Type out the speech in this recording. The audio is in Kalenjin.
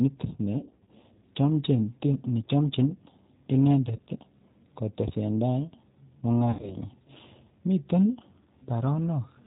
ne chomchin inendet kotesen tai mung'arenyin. Miten baronok